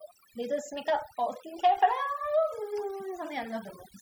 latest makeup or skincare product um something I love the most